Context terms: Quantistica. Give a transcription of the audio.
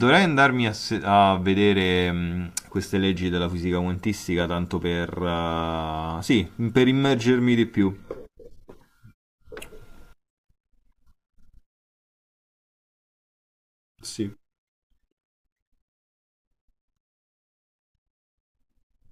dovrei andarmi a, se- a vedere mh, queste leggi della fisica quantistica, tanto per, eh, sì, per immergermi di più. Sì,